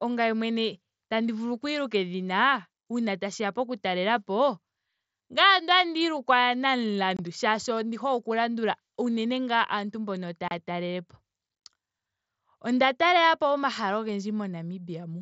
ongame mwene tandi vulu oku iluka edhina uuna tashiya koku talelapo. ngame andola otandi uluku namulandu molwaashoka ondi hole oku landula unene ngaa aantu mbono taya talelepo. Onda talelapo omahala ogendji mo namibia mu.